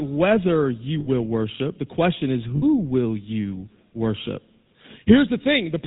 whether you will worship, the question is who will you worship? Here's the thing the